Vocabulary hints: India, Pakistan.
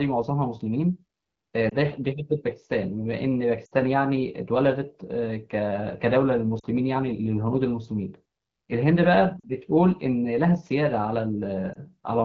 دي معظمها مسلمين آه، ده دي حته باكستان بما ان باكستان يعني اتولدت آه، ك- كدوله للمسلمين يعني للهنود المسلمين الهند بقى بتقول ان لها السياده على ال- على